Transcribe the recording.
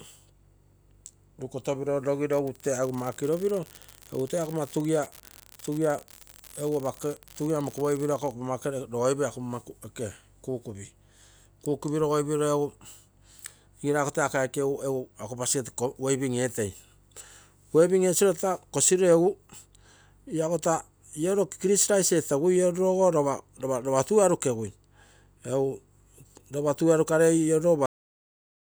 rukoto piro logiro egu tee aigou makiro piro egu ako pogomma tugia, tugia egu apaloi tugia moko poipiro egu. Ako pogomma oke logoipei ako pogomma kukupi, kukupi rogoipiro egu igiraiko toi egu akoaike egu, egu basket wearing etei, wearing esiro taa kosiro egu ia so taa ioruro chrise rice etegui, iorurogo lopa tuu ee arukegui egu lopa tuu ee arukare ioruro lopa rice.